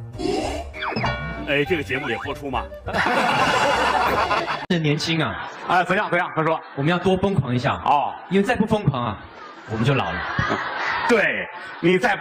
哎，这个节目也播出嘛！这年轻啊！哎，怎样怎样？他说我们要多疯狂一下哦，因为再不疯狂啊，我们就老了。对你再不